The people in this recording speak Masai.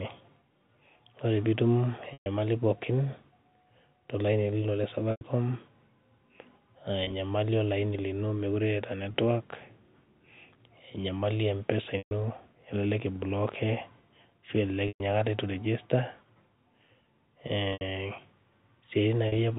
ore piitum enyamali pookin tolaini lino le safaricom aa enyamali olaini lino mekure eeta network enyamali mpesa ino elelek ibloke ashu ninye akata itu irejesta eh isiaitin akeyie